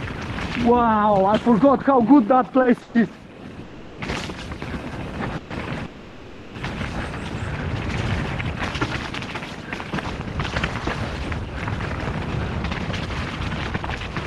Wow, I forgot how good that place is.